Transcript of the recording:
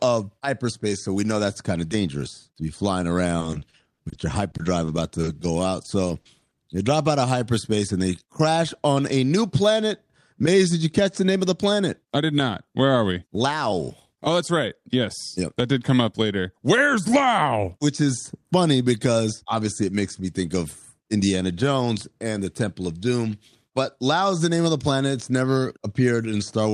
of hyperspace, so we know that's kind of dangerous to be flying around with your hyperdrive about to go out. So they drop out of hyperspace and they crash on a new planet. Mays, did you catch the name of the planet? I did not. Where are we? Lau. Oh, that's right. Yes. Yep. That did come up later. Where's Lau? Which is funny because obviously it makes me think of Indiana Jones and the Temple of Doom. But Lau is the name of the planet. It's never appeared in Star